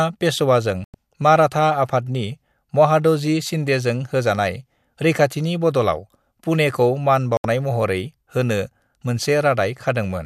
पेशवाजों माराठा आफादनि महादजी शिन्देजों होजानाय रैखाथिनि बदलाव पुणेखौ मान बावनाय महरै होनो मोनसे रादाय खादोंमोन।